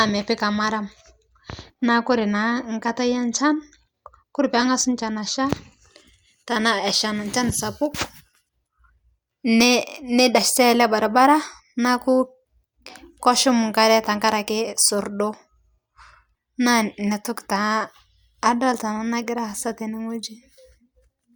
mepikaa maram naa kore naa nkatai enchan kore pengasu nchan acha tanaa echaa nchan sapuk neidashitai alee barbara naaku koshum nkare teng'arake sorndoo naa inia toki taa adolta nanu nagiraa aasa tene ng'oji.